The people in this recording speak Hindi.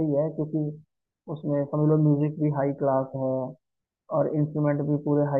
ही है क्योंकि उसमें समझ लो म्यूजिक भी हाई क्लास है और इंस्ट्रूमेंट भी पूरे हाई